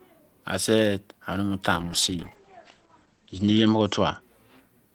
kpo tua